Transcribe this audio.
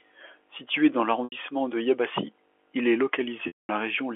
Situé dans l'arrondissement de Yabassi, il est localisé la région